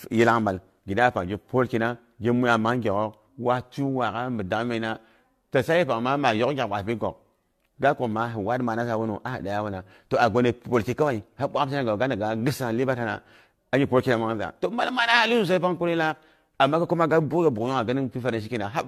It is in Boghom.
yilangmal, ghi dangha yepang ghi pwolkina, gin muya mang gyak ogh, waa tui waa'gha mi dangmina to sa'i pangma mayok ngyak waa pi gok. Gakuk maa hi waat manasa wunu a si deiya wana toh 'a gwani pwolki kawai ha bwak amhi nagawu ga dang ghan gisa libar hana to matzamatza hali sosai pang kuri laak. Amma ga kuma ga bu'ugjiya bughuyunghja ginpi farin cikina